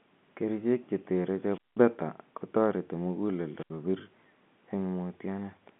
Kercheek chetere beta �kotoreti muguleldo kobir eng' mutyonet.